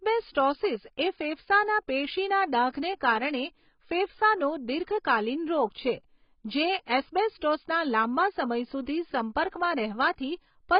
asbestosis એ ફેફસાના પેશીના ડાઘને કારણે ફેફસાનો દીર્ઘકાલીન રોગ છે, જે એસ્બેસ્ટોસના લાંબા સમય સુધી સંપર્કમાં રહેવાથી